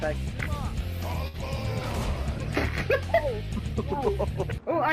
pack. oh, I